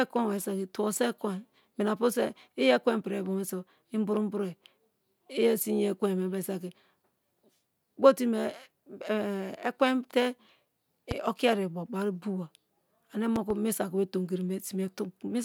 ekwen saki̠ tu̠wo so̠ ekwe̠in minapuso i̠ ekwen pirie bobe so̠ imbru-brue. Iyeriso i̠nye mi̠e ekw ein saki kpoti me ekwente okiyeribo bari bo̠a ane moku mi̠-saki be tomik-i̠ri̠ me sime